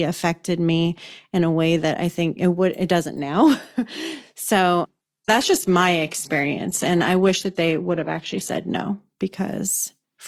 affected me in a way that I think it would it doesn't now. so that's just my experience and I wish that they would have actually said no because